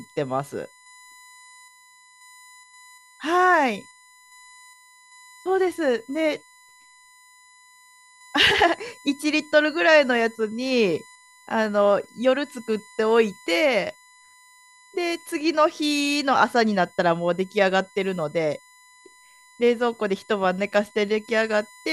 ってます。はい。そうです。で、1リットルぐらいのやつに、あの、夜作っておいて、で、次の日の朝になったらもう出来上がってるので、冷蔵庫で一晩寝かして出来上がっ